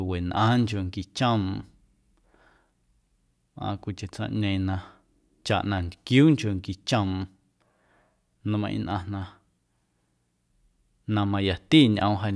wenꞌaaⁿnchonqui choomꞌm mꞌaaⁿ cwiicheⁿ tsaⁿꞌñeeⁿ na chaꞌ na ntquiuunchonqui choomꞌm nmeiⁿꞌ nnꞌaⁿ na na mayati ñꞌoom ja